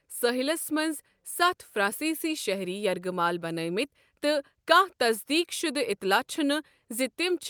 ساحلَس منٛز ستھ فرانسیسی شہری یرغمال بنٲوتھ تہٕ کانٛہہ تصدیٖق شدٕ اطلاع چھنہٕ زِ تِم چھِ